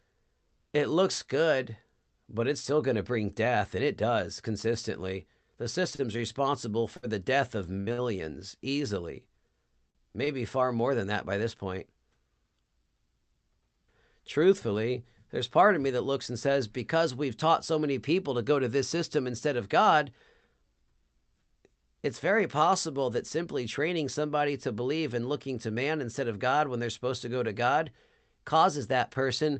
It looks good, but it's still going to bring death, and it does consistently. The system's responsible for the death of millions easily, maybe far more than that by this point. Truthfully, there's part of me that looks and says, because we've taught so many people to go to this system instead of God, it's very possible that simply training somebody to believe in looking to man instead of God when they're supposed to go to God causes that person